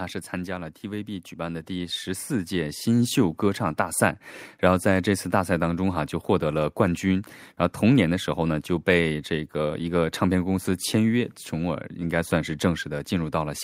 是参加了 TVB 举办的第十四届新秀歌唱大赛，然后在这次大赛当中哈，就获得了冠军，然后同年的时候呢，就被这个一个唱片公司签约，从而应该算是正式的进入到了香